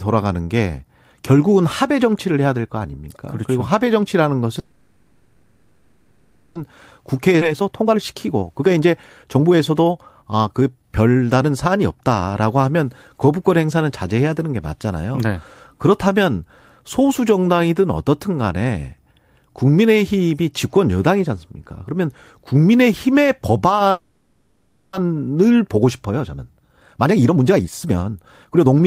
돌아가는 게 결국은 합의 정치를 해야 될 거 아닙니까? 그렇죠. 그리고 합의 정치라는 것은 국회에서는 해서 통과를 시키고 그게 이제 정부에서도 아 그 별다른 사안이 없다라고 하면 거부권 행사는 자제해야 되는 게 맞잖아요. 네. 그렇다면 소수 정당이든 어떻든 간에 국민의힘이 집권 여당이지 않습니까? 그러면 국민의힘의 법안을 보고 싶어요, 저는. 만약에 이런 문제가 있으면 그리고